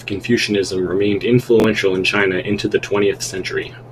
Confucianism remained influential in China into the twentieth century.